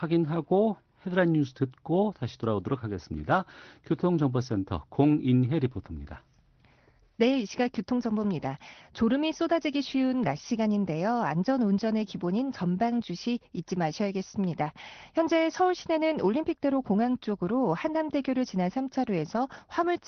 확인하고 헤드라인 뉴스 듣고 다시 돌아오도록 하겠습니다. 교통정보센터 공인혜 리포터입니다. 네, 이 시각 교통정보입니다. 졸음이 쏟아지기 쉬운 낮 시간인데요. 안전 운전의 기본인 전방주시 잊지 마셔야겠습니다. 현재 서울 시내는 올림픽대로 공항 쪽으로 한남대교를 지난 3차로에서 화물차